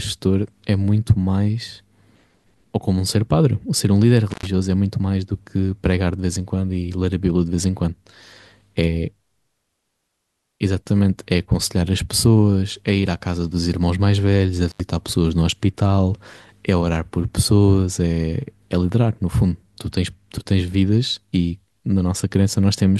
pastor é muito mais, ou como um ser padre, o ser um líder religioso é muito mais do que pregar de vez em quando e ler a Bíblia de vez em quando. É exatamente, é aconselhar as pessoas, é ir à casa dos irmãos mais velhos, é visitar pessoas no hospital, é orar por pessoas, é, é liderar, no fundo. Tu tens, tu tens vidas e na nossa crença nós temos